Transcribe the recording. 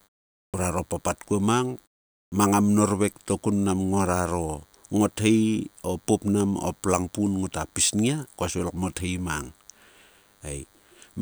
ngruaro papat kuo mang. mang a mnorvek to kun mnam ngora ro ngothei. o pupnam o plangpum ngota pis nngia. kua svil kmothei mang. Eii